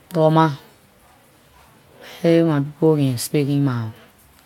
Lorma, dah aay my people can speak in my.